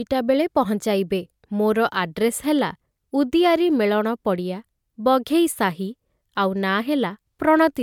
ଦୁଇଟା ବେଳେ ପହଞ୍ଚାଇବେ । ମୋର ଆଡ୍ରେସ୍‌ ହେଲା ଉଦିଆରି ମେଳଣ ପଡ଼ିଆ, ବଘେଇସାହି ଆଉ ନାଁ ହେଲା ପ୍ରଣତି